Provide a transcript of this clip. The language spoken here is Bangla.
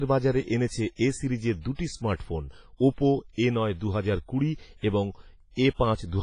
বাজারে এনেছে ‘এ’ সিরিজের দুটি স্মার্টফোন ওপো এ নয় দুহাজার কুড়ি এবং এ পাঁচ